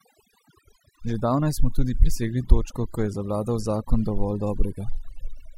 Že zdavnaj smo tudi presegli točko, ko je zavladal zakon dovolj dobrega.